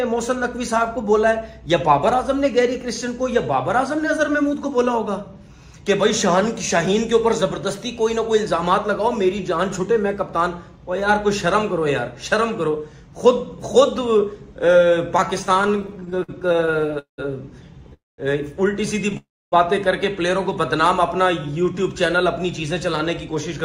मोहसन नकवी साहब को बोला है या बाबर आजम ने गैरी क्रिश्चियन को या बाबर आजम ने अजहर महमूद को बोला होगा कि भाई शाहन शाहीन के ऊपर ज़बरदस्ती कोई ना कोई इल्ज़ाम लगाओ मेरी जान छुटे मैं कप्तान और यार कोई शर्म करो यार शर्म करो खुद खुद पाकिस्तान उल्टी सीधी बातें करके प्लेयरों को बदनाम अपना यूट्यूब चैनल अपनी चीज़ें चलाने की कोशिश